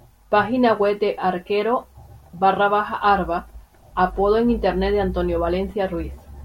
Página web de arquero_arba, apodo en Internet de Antonio Valencia Ruiz